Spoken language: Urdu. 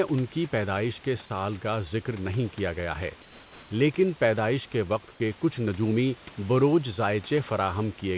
ان کی پیدائش کے سال کا ذکر نہیں کیا گیا ہے، لیکن پیدائش کے وقت کے کچھ نجومی بروج زائچے فراہم کیے